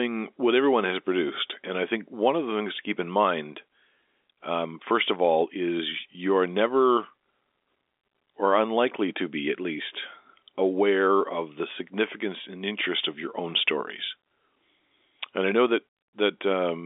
what everyone has produced, and I think one of the things to keep in mind, um, first of all, is you're never, or unlikely to be at least, aware of the significance and interest of your own stories. And I know that that um,